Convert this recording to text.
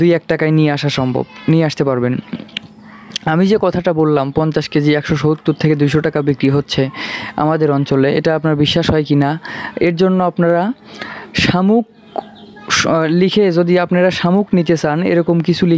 দুই এক টাকায় নিয়ে আসা সম্ভব নিয়ে আসতে পারবেন আমি যে কথাটা বললাম পঞ্চাশ কেজি একশো সত্তর থেকে দুশো টাকা বিক্রি হচ্ছে আমাদের অঞ্চলে এটা আপনার বিশ্বাস হয় কি না এর জন্য আপনারা শামুক লিখে যদি আপনারা শামুক নিতে চান এরকম কিছু